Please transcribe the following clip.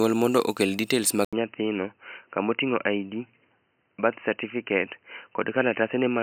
mondo okel details mag nyathino, kama otingó ID, birth cerificate kod kalatase ne